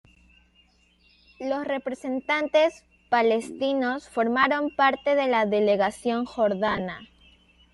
Los representantes palestinos formaron parte de la Delegación jordana.